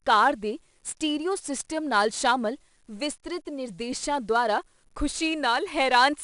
ਕਾਰ ਦੇ stereo system ਨਾਲ ਸ਼ਾਮਲ ਵਿਸਤ੍ਰਿਤ ਨਿਰਦੇਸ਼ਾਂ ਦੁਆਰਾ ਖੁਸ਼ੀ ਨਾਲ ਹੈਰਾਨ